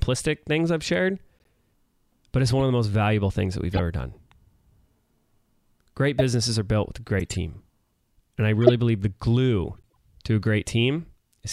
simplistic things I've shared, but it's one of the most valuable things that we've ever done. Great businesses are built with a great team. And I really believe the glue to a great team is